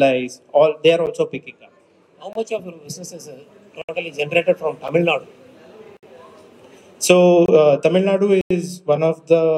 supplies. All they are also picking up. How much of your business is totally generated from Tamil Nadu? So uh, Tamil Nadu is one of the